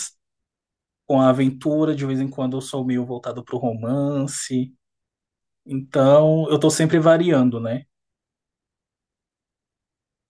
com a aventura, de vez em quando eu sou meio voltado pro romance. Então, eu tô sempre variando, né?